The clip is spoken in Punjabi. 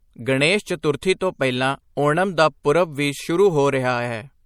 ਗਣੇਸ਼ ਚਤੁਰਥੀ ਤੋਂ ਪਹਿਲਾਂ ਓਣਮ ਦਾ ਪੁਰਬ ਵੀ ਸ਼ੁਰੂ ਹੋ ਰਿਹਾ ਹੈ।